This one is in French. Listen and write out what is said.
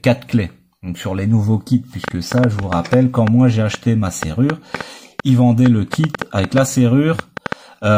quatre clés. Donc sur les nouveaux kits, puisque ça, je vous rappelle, quand moi j'ai acheté ma serrure, ils vendaient le kit avec la serrure,